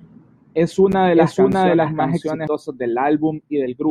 Es una de las canciones más exitosas del álbum y del